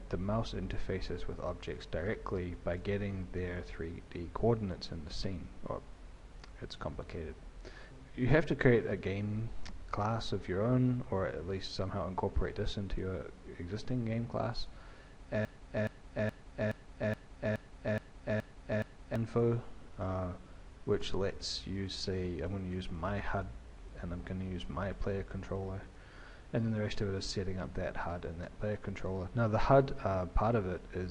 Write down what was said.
the mouse interfaces with objects directly by getting their 3D coordinates in the scene or it's complicated you have to create a game class of your own, or at least somehow incorporate this into your existing game class. And info, uh, which lets you say, I'm going to use my HUD, and I'm going to use my player controller. And then the rest of it is setting up that HUD and that player controller. Now the HUD uh, part of it is